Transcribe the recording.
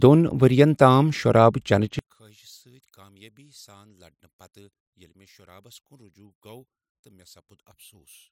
دۄن ؤرۍیَن تام شراب چینہٕ چہ خٲہشہ سۭتۍ کامیٲبی سان لڑنہٕ پتہٕ ییٚلہ مےٚ شرابس کن رجوع گوٚو تہٕ مےٚ سپُد افسوس۔